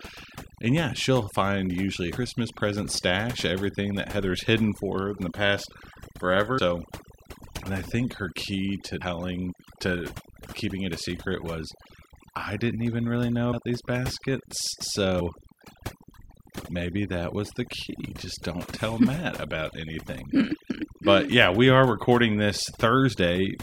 And yeah, she'll find usually her Christmas present stash, everything that Heather's hidden for her in the past forever. So, and I think her key to telling to keeping it a secret was I didn't even really know about these baskets, so maybe that was the key. Just don't tell Matt about anything. but yeah, we are recording this Thursday,